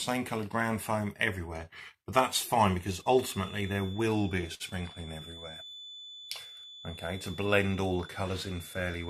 same coloured ground foam everywhere. But that's fine because ultimately there will be a sprinkling everywhere okay, to blend all the colours in fairly well.